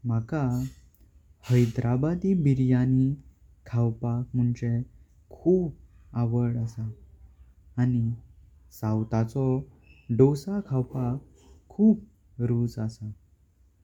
मका हैदराबादी बिर्याणी खवपाक मुञ्चे खुयप आवड असा। आनी साउथाचो डोसा खवपाक रुच असा।